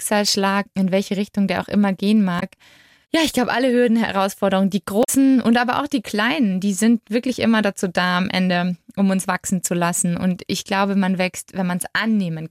Schicksalsschlag, in welche Richtung der auch immer gehen mag. Ja, ich glaube, alle Hürden, Herausforderungen, die großen und aber auch die kleinen, die sind wirklich immer dazu da am Ende, um uns wachsen zu lassen. Und ich glaube, man wächst, wenn man es annehmen